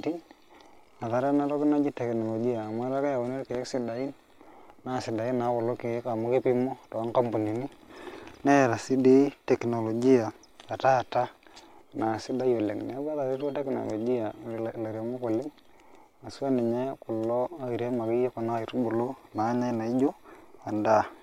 nakata enatoki naji technologia amu keyau irkiek sidain amu keyau irkiek amu kipimuo tonkampunini neeta si dii technologia etaata neaku etaretui ntae oleng, etereto lairemok oleng ashu akeyie kulo orem nkaitubulu nanyai nijo endaa.